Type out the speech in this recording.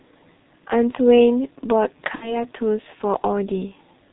Antwain bought Kaya Toast For Audy